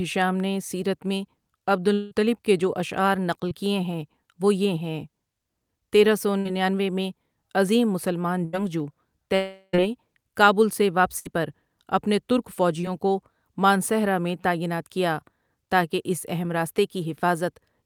ہشام نے سیرت میں عبد المطلب کے جو اشعار نقل کیے ہیں وہ یہ ہیں تیرہ سو ننیانوے میں، عظیم مسلمان جنگجو نے کابل سے واپسی پر اپنے ترک فوجیوں کو مانسہرہ میں تعینات کیا تا کہ اس اہم راستے کی حفاظت